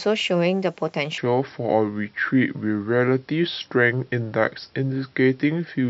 showing the potential for a retreat with relative strength index indicating